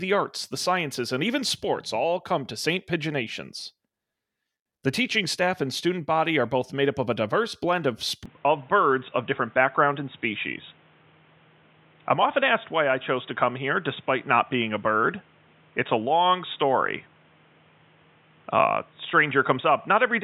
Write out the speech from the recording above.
the arts, the sciences, and even sports all come to St. Pigeonations. The teaching staff and student body are both made up of a diverse blend of, sp- of birds of different background and species. I'm often asked why I chose to come here despite not being a bird. It's a long story. Uh, stranger comes up. Not every